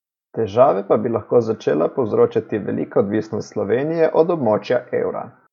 Težave pa bi lahko začela povzročati velika odvisnost Slovenije od območja evra.